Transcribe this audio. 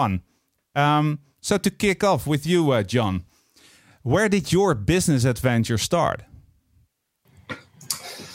Um, so, to kick off with you, uh, John, where did your business adventure start?